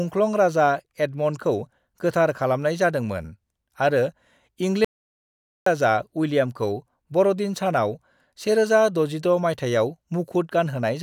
मुंख्लं राजा एडमन्डखौ गोथार खालामनाय जादोंमोन आरो इंलेन्डनि राजा उइलियामखौ बर'दिन सानाव 1066 मायथाइयाव मुखुद गानहोनाय